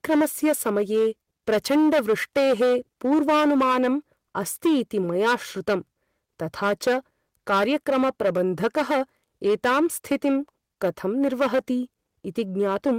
कार्यक्रमस्य समये प्रचण्डवृष्टेः पूर्वानुमानम् अस्ति इति मया श्रुतम्, तथा च कार्यक्रमप्रबन्धकः एतां स्थितिं कथं निर्वहति इति ज्ञातुम्